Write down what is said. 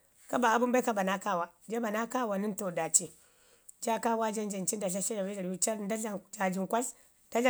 ka ba abən bai ka ba na kaawa. Ja ba na kaawa to daaci, ja kaawa ja nən janci nda tlatta ja bai da dlamu jaajin kwatl, ja